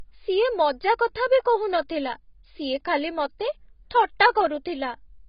ସିଏ ମଜାକଥା ବି କହୁନଥିଲା, ସିଏ ଖାଲି ମତେ ଥଟ୍ଟା କରୁଥିଲା ।